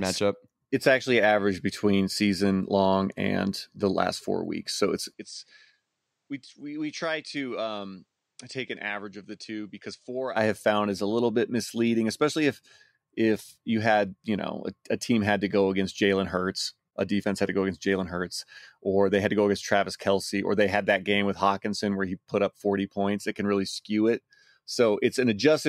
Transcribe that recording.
matchup it's actually averaged between season long and the last four weeks. So it's it's we we, we try to um, take an average of the two because four I have found is a little bit misleading, especially if if you had you know a, a team had to go against Jalen Hurts. A defense had to go against Jalen Hurts, or they had to go against Travis Kelce, or they had that game with Hockenson where he put up 40 points. It can really skew it. So it's an adjusted